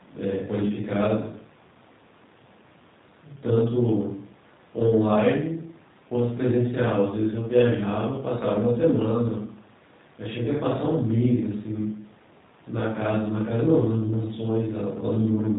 é, qualificado, tanto online quanto presencial. Às vezes eu viajava e passava uma semana. Eu cheguei a passar um mês assim na casa, na casa não, nas mansões lá lá no Morumbi.